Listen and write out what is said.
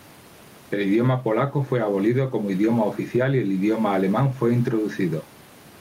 El idioma polaco fue abolido como idioma oficial y el idioma alemán fue introducido.